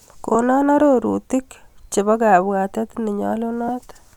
Konaa arorutik nebo kabwatet nenyolunat.